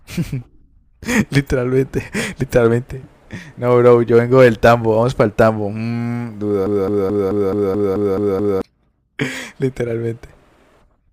literalmente, literalmente. No, bro, yo vengo del tambo, vamos para el tambo. Mm, dudo literalmente.